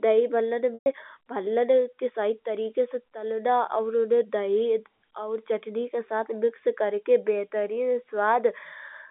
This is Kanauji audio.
दही बल्लन में भल्लन के सही तरीकन से तुलना और उन्हें दही और चटनी के साथ मिक्स करिके बेहतरीन स्वाद